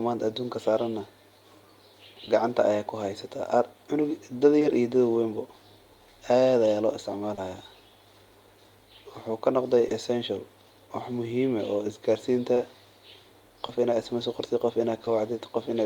ayaa usticmalayaa waax badan